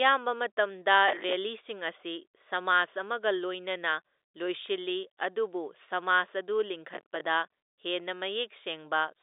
ꯑꯌꯥꯝꯕ ꯃꯇꯝꯗ ꯔꯦꯂꯤꯁꯤꯡ ꯑꯁꯤ ꯁ꯭ꯃꯥꯁ ꯑꯃꯒ ꯂꯣꯏꯅꯅ ꯂꯣꯏꯁꯤꯜꯂꯤ, ꯑꯗꯨꯕꯨ ꯁ꯭ꯃꯥꯁ ꯑꯗꯨ ꯂꯤꯡꯈꯠꯄꯗ ꯍꯦꯟꯅ ꯃꯌꯦꯛ ꯁꯦꯡꯕ